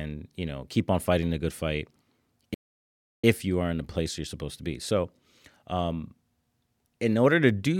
you know, keep on fighting the good fight if you are in the place you're supposed to be. So, um, in order to do